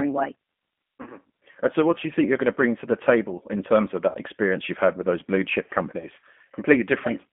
way. Mm-hmm. And so, what do you think you're going to bring to the table in terms of that experience you've had with those blue chip companies? Completely different